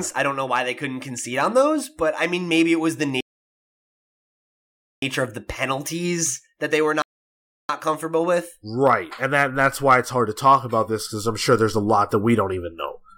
things. I don't know why they couldn't concede on those, but I mean, maybe it was the nature of the penalties that they were not comfortable with. Right, and that that's why it's hard to talk about this because I'm sure there's a lot that we don't even know.